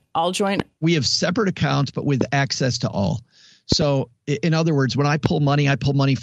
All joint? We have separate accounts, but with access to all. So, in other words, when I pull money, I pull money